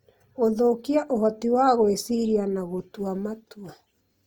gũthũkia ũhoti wa gwĩciria na gũtua matua